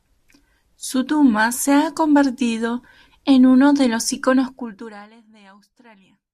Su tumba se ha convertido en uno de los iconos culturales de Australia.